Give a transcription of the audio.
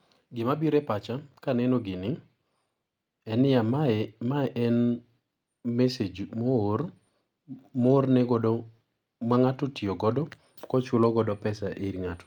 Gima biro e pacha, ka aneno gini, en niya, mae en message mo oor mo oor negodo, ma ng'ato otiyogodo ka ochulogodo pesa ir ng'ato.